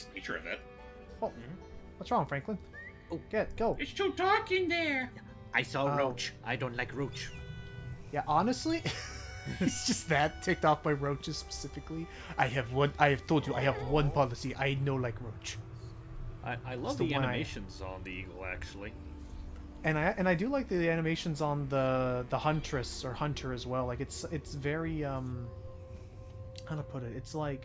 nature of it. Oh, mm-hmm. what's wrong, Franklin? Oh, get go. It's too dark in there. I saw um, roach. I don't like roach. Yeah, honestly. It's just that ticked off by roaches specifically. I have one. I have told you. I have one policy. I know like roach. I, I love the, the, animations I... on the eagle actually. And I and I do like the, the, animations on the the huntress or hunter as well. Like it's it's very um. How to put it? It's like